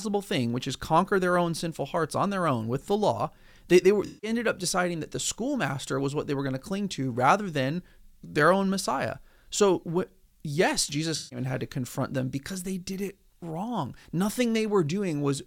thing, which is conquer their own sinful hearts on their own with the law. They, they, were, ended up deciding that the schoolmaster was what they were going to cling to rather than their own Messiah. So, yes, Jesus and had to confront them because they did it wrong. Nothing they were doing was